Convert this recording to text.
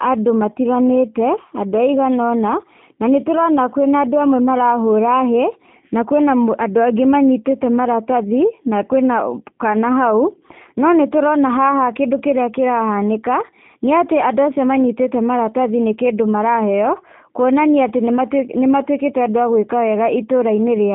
andũ matiganĩte, andũ aiganona na nĩtũrona kwĩna andũ amwe marahũra hĩĩ na kwĩna andũ angĩ manyitĩte maratathi na kwĩna kana hau, no nĩtũrona haha kĩndũ kĩrĩa kĩrahanĩka nĩatĩ andũ acio manyitĩte maratathi nĩ kĩndũ maraheo kuonania atĩ nĩma nĩmatuĩkĩte andũ a gwĩka wega itũra-inĩ